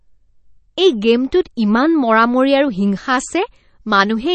এই গে'মটোত ইমান মৰামৰি আৰু হিংসা আছে। মানুহে